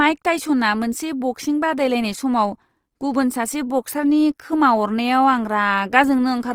mic टाइस'ना मोनसे बक्सिं बादायलायनाय समाव गुबुन सासे बक्सारनि खोमा अरनायाव आं रागा जोंनो